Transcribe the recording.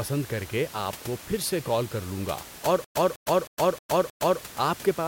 پسند کر کے آپ کو پھر سے کال کر لوں گا اور آپ کے